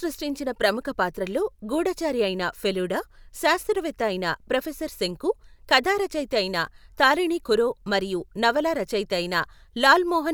సృష్టించిన ప్రముఖ పాత్రల్లో గూఢచారి అయిన ఫెలుడా, శాస్త్రవేత్త అయిన ప్రొఫెసర్ శంకు, కథారచయిత అయిన తారిణి ఖురో మరియు నవలా రచయిత అయిన లాల్మోహన్